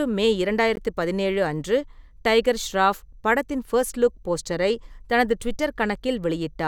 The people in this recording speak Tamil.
மே இரண்டாயிரத்து பதினேழு அன்று, டைகர் ஷெராஃப் படத்தின் ஃபர்ஸ்ட் லுக் போஸ்டரை தனது ட்விட்டர் கணக்கில் வெளியிட்டார்.